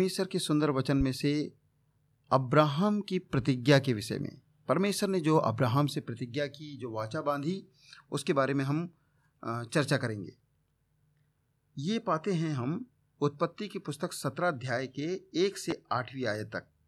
परमेश्वर के सुंदर वचन में से अब्राहम की प्रतिज्ञा के विषय में परमेश्वर ने जो अब्राहम से प्रतिज्ञा की जो वाचा बांधी उसके बारे में हम चर्चा करेंगे ये पाते हैं हम उत्पत्ति की पुस्तक सत्रह अध्याय के एक से आठवीं आय तक